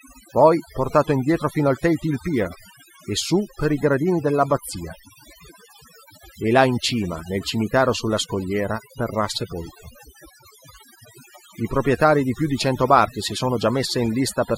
poi portato indietro fino al Tate Hill Pier e su per i gradini dell'abbazia. E là in cima, nel cimitero sulla scogliera, verrà sepolto. I proprietari di più di cento barche si sono già messe in lista per